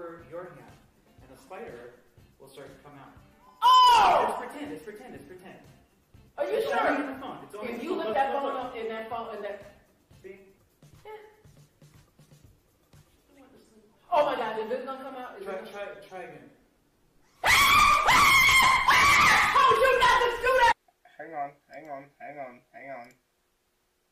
your hand, and the spider will start to come out. Oh! It's pretend, it's pretend, it's pretend. Are you it's sure? Only the phone. It's only if you lift that phone up in that phone in that Oh my god, is this gonna come out? Is try, gonna... try, try again. oh, you not to do that! Hang on, hang on, hang on, hang on.